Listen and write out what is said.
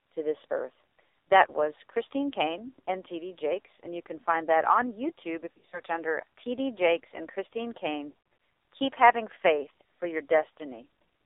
to this earth. That was Christine Caine and TD Jakes, and you can find that on YouTube if you search under TD Jakes and Christine Caine. Keep having faith for your destiny.